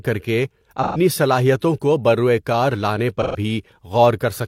کر کے اپنی صلاحیتوں کو بروۓکار لانے پر بھی غور کر سکتے